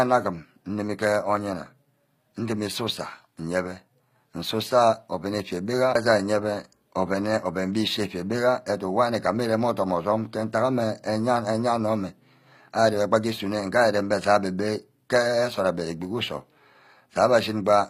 ayenna agim nnime ke oyina ndime usu-sa nyebe nsu sah oven euia-gbege nyebe oven gbe íshí-eshi gbegaha aduck wor arigama erem odum osume. mme ke ntack enh eyennor ari. íre sunnor n̄ga agbe adit ke nsort agbe ke egbi ku usoh. je abe ashin gbe